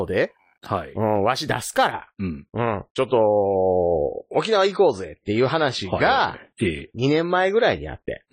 で、はい。うん、わし出すから。うん。うん。ちょっと、沖縄行こうぜっていう話が、2年前ぐらいにあって。